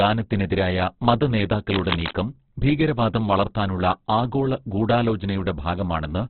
ഗാനത്തിനെതിരായ മതനേതാക്കളുടെ നീക്കം ഭീകരവാദം വളർത്താനുള്ള ആഗോള ഗൂഢാലോചനയുടെ ഭാഗമാണെന്ന്